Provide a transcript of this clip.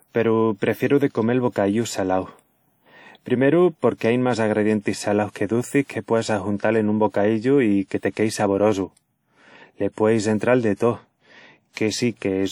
peru prefieru de comel bocaíllus salaus. Primeru, porque ain más agredientis salaus que ducis que pueas ajuntal en un bocaíllu i que te quei saborosu. Le pueis entral de tó: que si quesu,